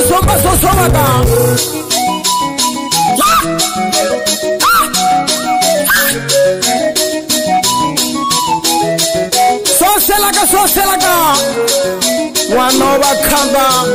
so so waga. So selaga, so selaga. One over kamba,